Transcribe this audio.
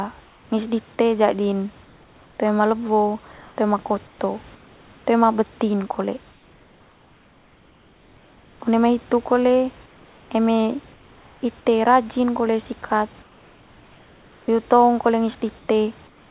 ngis dite jadi'n toe ma lewo, toe ma koto toe ma beti'n kole. One mai hitu kole eme ite rajin kole sikat tong kole ngis dite